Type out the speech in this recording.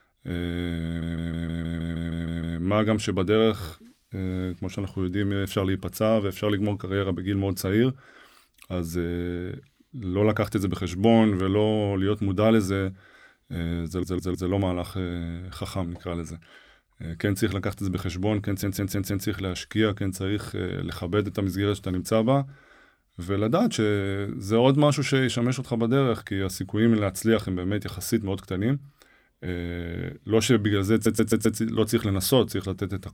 אה, מה גם שבדרך, אה, כמו שאנחנו יודעים, אפשר להיפצע ואפשר לגמור קריירה בגיל מאוד צעיר, אז אה, לא לקחת את זה בחשבון ולא להיות מודע לזה, זה לא מהלך חכם נקרא לזה. כן צריך לקחת את זה בחשבון, כן צריך להשקיע, כן צריך לכבד את המסגרת שאתה נמצא בה. ולדעת שזה עוד משהו שישמש אותך בדרך, כי הסיכויים להצליח הם באמת יחסית מאוד קטנים. אה, לא שבגלל זה לא צריך לנסות, צריך לתת את